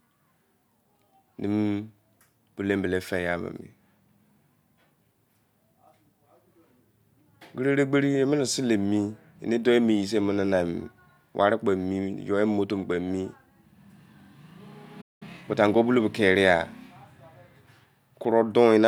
nana mane sele-sa, nana owa mimu, balou fai-ki-bo wane emi you emene roso kpo emi buti an-go bulou kere ya, e-no-ango